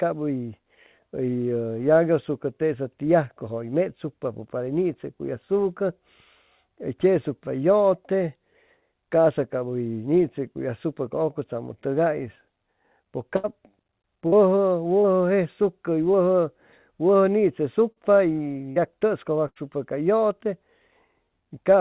llaguiusucu tesa yajcuj uy vetspa para que uy nitsecuy asucpa ca ucutsumu tugay pues cab wuju jesucu ca wuju nitshucpa y ya tuscuwacshucpa ca yute